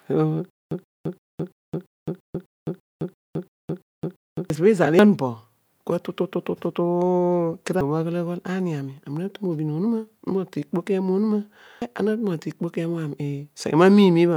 So ezo bho izal bo bho kor tutu tutu tuoo kedio aghol aghol an ani ami na mobhio onuma eh ana na tu to ikpoki emu ami ee seghe mamiim ibho